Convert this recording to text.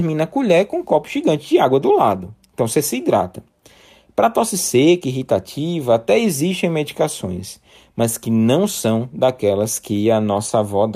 termina a colher com um copo gigante de água do lado. Então você se hidrata. Para tosse seca, irritativa, até existem medicações, mas que não são daquelas que a nossa avó